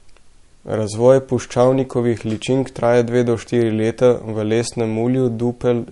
Razvoj puščavnikovih ličink traja dve do štiri leta v lesnem mulju dupel